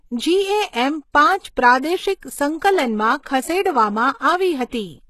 GAM પાંચ પ્રાદેશિક સંકલનમાં ખસેડવામાં આવી હતી.